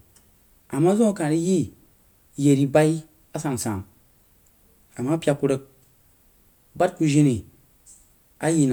a ma zim akah rig yi bayi asan-san ama pyak ku rig bad ku jini ayi